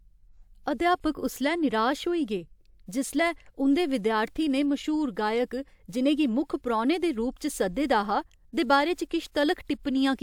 अध्यापक उसलै निराश होई गे जिसलै उं'दे विद्यार्थी ने मश्हूर गायक, जि'नें गी मुक्ख परौह्ने दे रूप च सद्दे दा हा, दे बारे च किश तलख टिप्पणियां